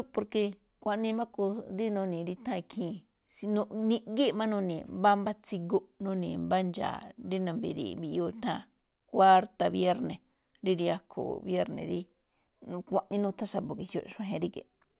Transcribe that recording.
Porke xkuaꞌnii máꞌ rí nuni̱i̱ rí nutháa̱n ikhii̱n, niꞌgíi̱ máꞌ nuni̱i̱ ne̱ mbámbá tsigu nuni̱i̱ mbá ndxa̱a̱, rí nu̱ri̱ye̱e̱ꞌ mbá ndxa̱a̱ rí nutháa̱n kuárta̱ biérne̱, rí riakhu̱u̱ bierne, rí xkuaꞌnii nuthan xa̱bo̱ ge̱jioꞌ, xuajen ríge̱ꞌ.